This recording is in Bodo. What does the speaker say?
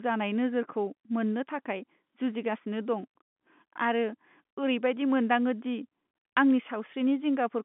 जानाय नोजोरखौ मोननो थाखाय जुजिगासिनो दं, आरो ओरैबायदि मोनदाङो दि आंनि सावस्रिनि जिंगाफोरखौ